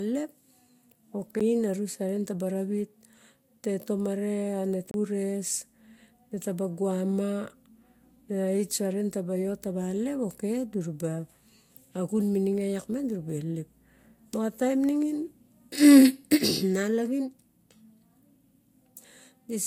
elep, ok diraba xun mininge iak durabe lelep. Maxa taem ningin nalaxin di